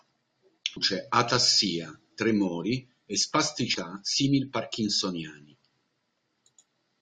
Produce atassia, tremori e spasticità simil-parkinsoniani.